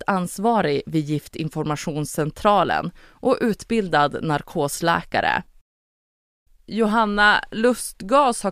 ansvarig vid Giftinformationscentralen och utbildad narkosläkare. Johanna, lustgas har